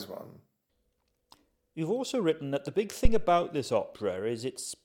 one. You've also written that the big thing about this opera is its